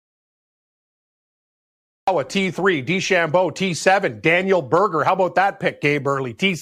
T3, DeChambeau T7, Daniel Berger. How about that pick, Gabe Early